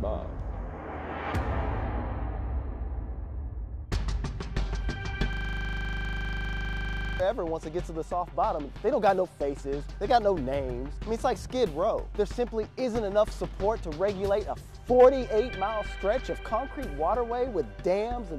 mob. forever once it gets to the soft bottom. They don't got no faces, they got no names. I mean, it's like Skid Row. There simply isn't enough support to regulate a 48 mile stretch of concrete waterway with dams and